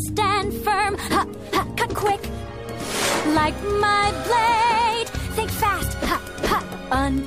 stand firm, ha, ha, cut quick, like my blade. Think fast, ha, ha,